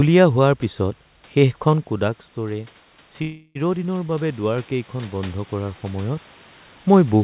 দেউলিয়া হোৱাৰ পিছত শেষখন কোডাক ষ্ট’ৰে চিৰদিনৰ বাবে দুৱাৰকেইখন বন্ধ কৰাৰ সময়ত মই